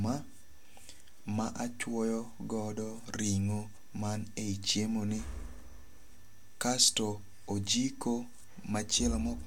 uma ma achwoyo godo ring'o man e yi chiemo ni. Kasto ojiko machielo mok